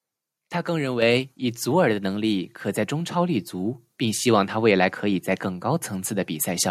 他更认为以祖尔的能力可在中超立足并希望他未来可以在更高层次的比赛效